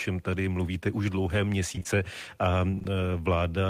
čem tady mluvíte už dlouhé měsíce a vláda